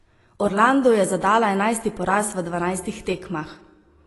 Orlandu je zadala enajsti poraz v dvanajstih tekmah.